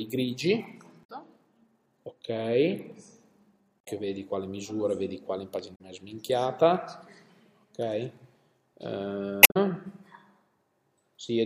grigi. Ok? Occhio, vedi quale misura, vedi quale impaginazione come è sminchiata. Ok? Uh, sì, io